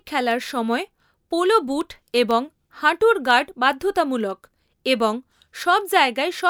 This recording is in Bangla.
খেলার সময় পোলো বুট এবং হাঁটুর গার্ড বাধ্যতামূলক, এবং সব জায়গায় সব